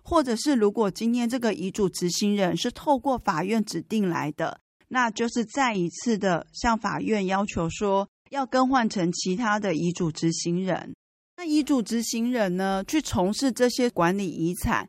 或者是如果今天这个遗嘱执行人是透过法院指定来的，那就是再一次的向法院要求说要更换成其他的遗嘱执行人。那遗嘱执行人呢去从事这些管理遗产，